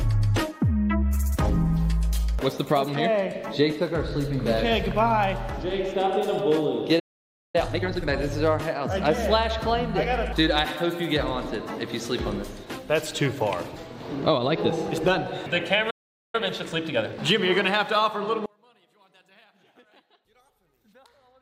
What's the problem okay. here? Jake took our sleeping bag. Okay, goodbye. Jake, stop being a bully. Get out. Make your own sleeping bag. This is our house. I, I slash claimed it. I Dude, I hope you get haunted if you sleep on this. That's too far. Oh, I like this. It's done. The cameramen should sleep together. Jimmy, you're gonna have to offer a little more money if you want that to happen. Get off of me. No, I wanna